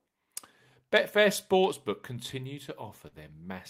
Betfair Sportsbook continue to offer their massively